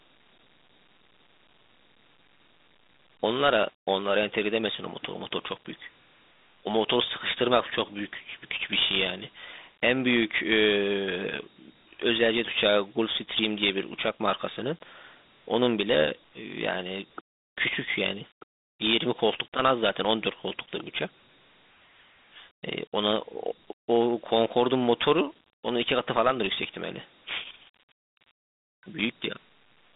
Onlara onlara entegre edemezsin o motor. O motor çok büyük. O motoru sıkıştırmak çok büyük güç, güç bir şey yani. En büyük eee özel jet uçağı Gulfstream diye bir uçak markasının onun bile e, yani küçük yani 20 koltuktan az zaten 14 koltuklu bir uçak. E, ona o, o Concorde'un motoru onun iki katı falandır yüksek ihtimalle. Büyük ya.